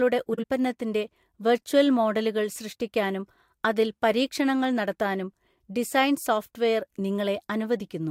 ഉൽപ്പന്നത്തിന്റെ വെർച്വൽ മോഡലുകൾ സൃഷ്ടിക്കാനും അതിൽ പരീക്ഷണങ്ങൾ നടത്താനും ഡിസൈൻ സോഫ്റ്റ്‌വേർ നിങ്ങളെ അനുവദിക്കുന്നു.